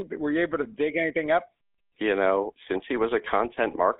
Were you able to dig anything up? You know, since he was a content